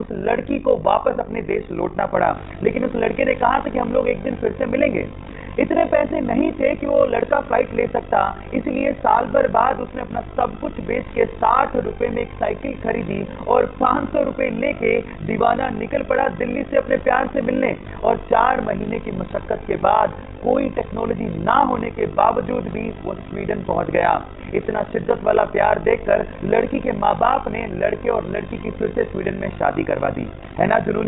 उस लड़की को वापस अपने देश लौटना पड़ा लेकिन उस लड़के ने कहा था कि हम लोग एक दिन फिर से मिलेंगे इतने पैसे नहीं थे कि वो लड़का फ्लाइट ले सकता इसलिए साल भर बाद उसने अपना सब कुछ बेच के साठ रुपये में एक साइकिल खरीदी और पाँच सौ रुपये लेके दीवाना निकल पड़ा दिल्ली से अपने प्यार से मिलने और चार महीने की मशक्कत के बाद कोई टेक्नोलॉजी ना होने के बावजूद भी वो स्वीडन पहुंच गया इतना शिद्दत वाला प्यार देखकर लड़की के माँ बाप ने लड़के और लड़की की फिर से स्वीडन में शादी करवा दी है ना जुनूनी